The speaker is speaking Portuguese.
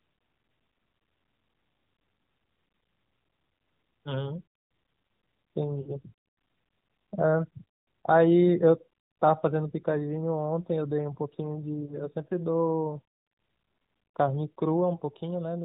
Uhum. Entendi. É, aí eu tava fazendo picadinho ontem, eu dei um pouquinho de. Eu sempre dou carne crua, um pouquinho, né, do